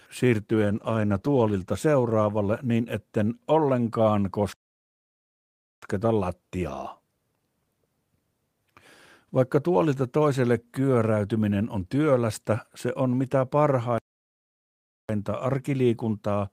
siirtyen aina tuolilta seuraavalle niin etten ollenkaan kosketa lattiaa. Vaikka tuolilta toiselle kyöräytyminen on työlästä, se on mitä parhainta arkiliikuntaa